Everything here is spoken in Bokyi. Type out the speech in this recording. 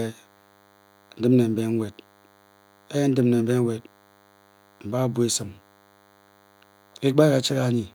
n-dim ne mbe nwet a m-bwa esin ke egbang kachat kanyii